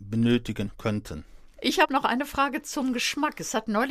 benötigen könnten. Ich habe noch eine Frage zum Geschmack. Es hat neulich